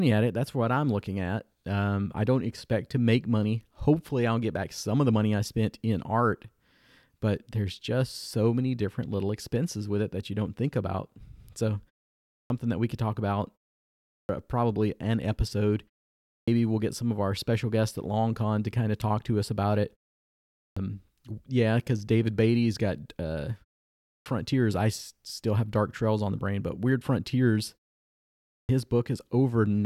at it. That's what I'm looking at. Um, I don't expect to make money. Hopefully, I'll get back some of the money I spent in art, but there's just so many different little expenses with it that you don't think about. So, something that we could talk about a, probably an episode, maybe we'll get some of our special guests at Long Con to kind of talk to us about it. Um, yeah, because David Baity's got uh, Frontiers. I s- still have Dark Trails on the brain, but Weird Frontiers, his book is over